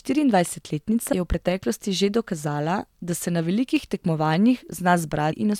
Štiriindvajsetletnica je v preteklosti že dokazala, da se na velikih tekmovanjih zna zbrati in